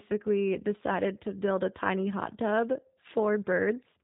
basically decided to build a tiny hot tub for birds